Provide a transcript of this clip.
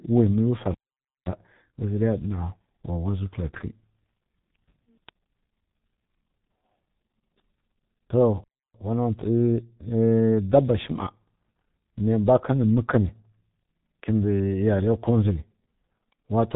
kadi na mbanǝ wa notǝ daba sǝghǝ ma nɑ mbwa ka nǝ mǝkǝnǝ kimɓǝ yaraya kongǝl ma